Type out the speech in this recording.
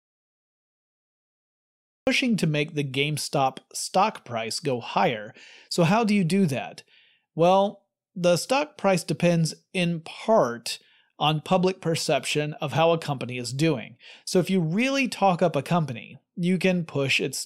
pushing to make the GameStop stock price go higher. So, how do you do that? Well, the stock price depends in part on public perception of how a company is doing. So, if you really talk up a company, you can push its